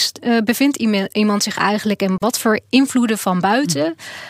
eh, bevindt iemand zich eigenlijk en wat voor invloeden van buiten